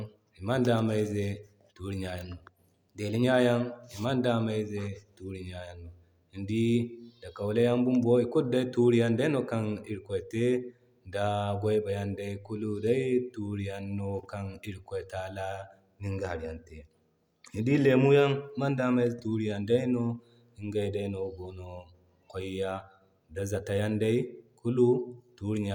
ikulu turinyan no, deli yan i manda me tuuriyan no, ni dii dakauliyan bumbo ikulu day tuuri yan day no kan irikoy tala niga hari yaŋ te. Ni dii lemo yaŋ madame turiyan day no, iŋgay day no gi kway ya di zata yan day ikulu turiyano.